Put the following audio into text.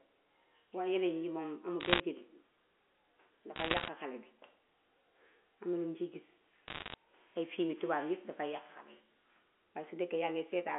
waaye yeneen yi moom amul benn njëriñ ndax day yàq xale bi. Am na lum ci gis. Ay filmi tubaab yépp dafaay yàq xale yi waaye su nekkee yaa ngi seetaan